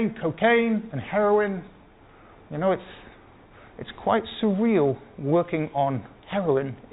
cocaine and heroin, you know, it's it's quite surreal working on heroin